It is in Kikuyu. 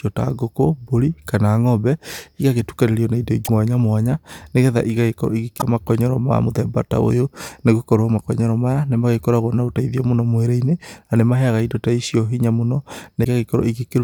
ta ngũkũ, mbũri kana ng'ombe igagĩtũkanĩrio na indo ingĩ mwanya mwanya nĩgetha igagĩkorwo ikĩria makonyoro ma mũthemba ta ũyũ nĩgũkorwo makonyoro maya nĩ makoragwo na ũteithio mwingĩ mwĩrĩ-inĩ na nĩ maheaga indo ta icio hinya mũno na igagĩkorwo igĩkĩrũta